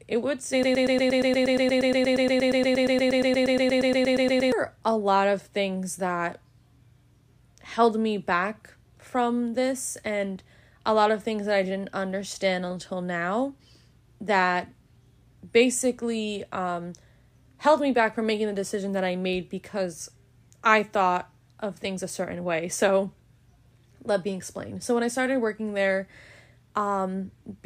it would stay in were a lot of things that held me back from this and a lot of things that I didn't understand until now that basically um, held me back from making the decision that I made because I thought of things a certain way. So let me explain. So when I started working there, um,